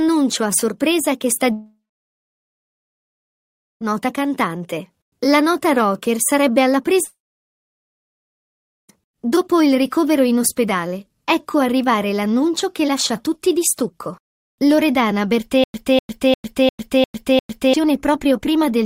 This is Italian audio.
annuncio a sorpresa che sta nota cantante. La nota rocker sarebbe alla prese Dopo il ricovero in ospedale, ecco arrivare l'annuncio che lascia tutti di stucco. Loredana Bertè apprensione proprio prima del